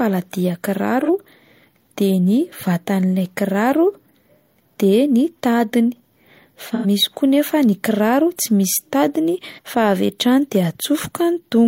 faladihan-kiraro, de ny vatan'ilay kiraro, de ny tadiny, fa misy koa nefa ny kiraro tsy misy tadiny fa avy hatrany de atsofoka ny